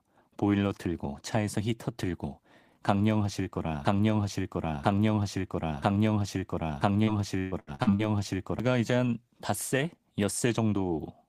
보일러 틀고 차에서 히터 틀고 강령하실 거라 올해가 이제 한 닷새, 엿새 정도